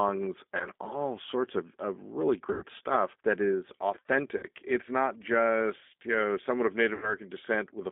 and all sorts of, of really great stuff that is authentic. It's not just, you know, someone of Native American descent with a